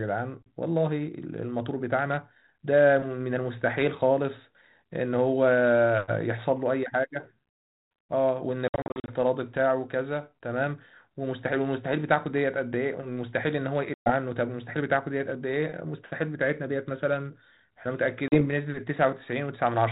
جدعان والله الموتور بتاعنا ده من المستحيل خالص ان هو يحصل له اي حاجه اه وان العمر الافتراضي بتاعه كذا تمام ومستحيل والمستحيل بتاعكم ديت قد ايه والمستحيل ان هو يقل عنه طب المستحيل بتاعكم ديت قد ايه المستحيل بتاعتنا ديت مثلا احنا متاكدين بنسبه 99.9 من عشرة